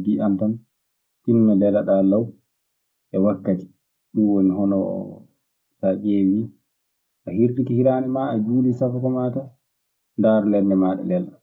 giƴƴam tam tinna leloɗaa law e wakkati ɗum woni honoor, so a ƴeewii a hirtike hiraande maa, a juulii safoko maa tam, ndaar lennde maa lelɗaa.